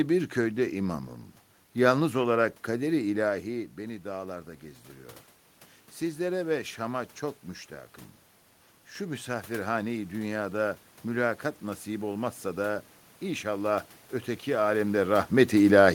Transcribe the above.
bir köyde imamım. Yalnız olarak kaderi ilahi beni dağlarda gezdiriyor. Sizlere ve Şam'a çok müştakım. Şu misafirhaneyi dünyada mülakat nasip olmazsa da inşallah öteki alemde rahmeti ilahiye